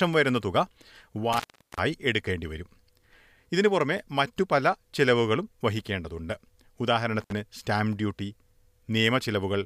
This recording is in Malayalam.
വരുന്ന തുക വായ്പയായി എടുക്കേണ്ടി വരും ഇതിനു പുറമെ മറ്റു പല ചിലവുകളും വഹിക്കേണ്ടതുണ്ട് ഉദാഹരണത്തിന് സ്റ്റാമ്പ് ഡ്യൂട്ടി നിയമ ചിലവുകൾ